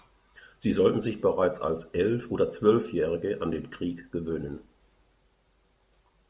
Sie sollten sich bereits als Elf- oder Zwölfjährige an den Krieg gewöhnen.